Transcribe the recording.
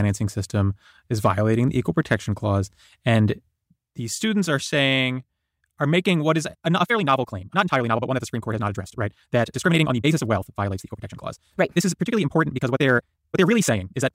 financing system is violating the Equal Protection Clause. And the students are saying, are making what is a, a, a, fairly novel claim, not entirely novel, but one that the Supreme Court has not addressed, right? That discriminating on the basis of wealth violates the Equal Protection Clause. Right. This is particularly important because what they're what they're really saying is that